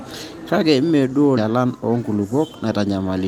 Kake Mme duoo enchalan oo nkulupuok naitanyamalisho